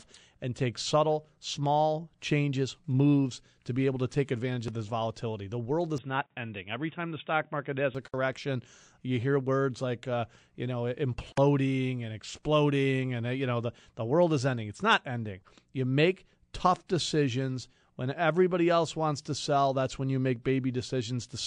and take subtle, small changes, moves to be able to take advantage of this volatility. The world is not ending. Every time the stock market has a correction, you hear words like, uh, you know, imploding and exploding, and, uh, you know, the, the world is ending. It's not ending. You make tough decisions. When everybody else wants to sell, that's when you make baby decisions to